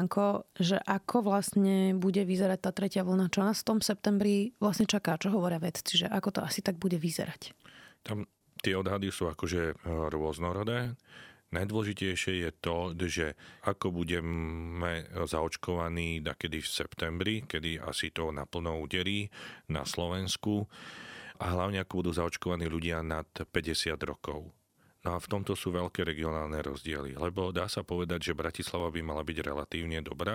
Janko, že ako vlastne bude vyzerať tá tretia vlna, čo nás v tom septembri vlastne čaká, čo hovoria vedci, že ako to asi tak bude vyzerať. Tam tie odhady sú akože eh, rôznorodé. Najdôležitejšie je to, že ako budeme eh, zaočkovaní kedy v septembri, kedy asi to naplno uderí na Slovensku a hlavne ako budú zaočkovaní ľudia nad 50 rokov. No a v tomto sú veľké regionálne rozdiely, lebo dá sa povedať, že Bratislava by mala byť relatívne dobrá,